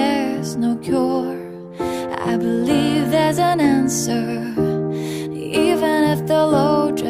there's no cure, I believe there's an answer. Even if the load